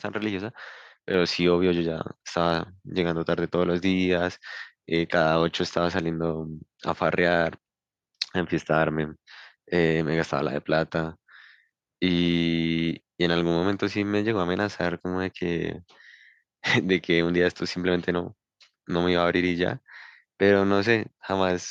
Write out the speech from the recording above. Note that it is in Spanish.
tan religiosa, pero sí, obvio, yo ya estaba llegando tarde todos los días, eh, cada ocho estaba saliendo a farrear a enfiestarme, eh, me gastaba la de plata y, y en algún momento sí me llegó a amenazar como de que, de que un día esto simplemente no, no me iba a abrir y ya, pero no sé, jamás,